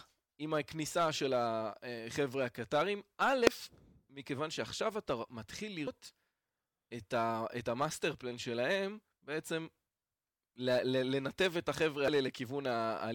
עם הכניסה של החבר'ה הקטרים. א', מכיוון שעכשיו אתה מתחיל לראות את, ה, את המאסטר פלן שלהם, בעצם לנתב את החבר'ה האלה לכיוון ה-